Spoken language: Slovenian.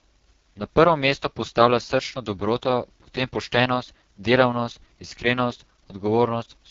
Na prvo mesto postavlja srčno dobroto, potem poštenost, delavnost, iskrenost, odgovornost,